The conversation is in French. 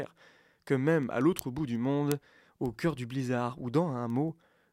que même à l'autre bout du monde, au cœur du blizzard ou dans un mot,